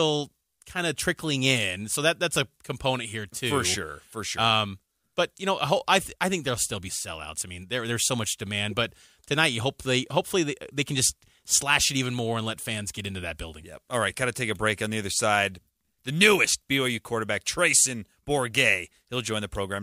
still kind of trickling in, so that that's a component here too. For sure, for sure. Um, but you know, I th- I think there'll still be sellouts. I mean, there there's so much demand, but tonight you hope they hopefully they, they can just slash it even more and let fans get into that building. Yep. All right, got to take a break on the other side. The newest BYU quarterback, Treyson Bourguet, he'll join the program